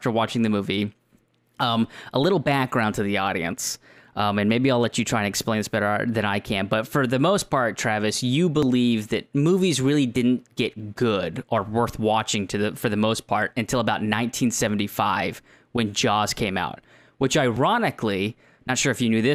watching the movie. Um, a little background to the audience, um, and maybe I'll let you try and explain this better than I can. But for the most part, Travis, you believe that movies really didn't get good or worth watching to the for the most part until about 1975 when Jaws came out, which ironically, not sure if you knew this